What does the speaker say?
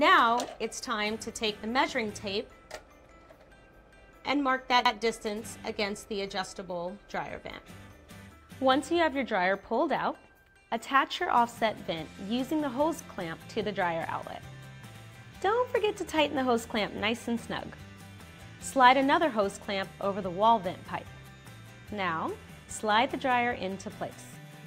now it's time to take the measuring tape and mark that distance against the adjustable dryer vent. Once you have your dryer pulled out, attach your offset vent using the hose clamp to the dryer outlet. Don't forget to tighten the hose clamp nice and snug. Slide another hose clamp over the wall vent pipe. Now, slide the dryer into place.